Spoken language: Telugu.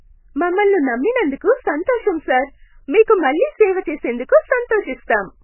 మమ్మల్ని నమ్మినందుకు సంతోషం సార్. మీకు మళ్ళీ సేవ చేసేందుకు సంతోషిస్తాం.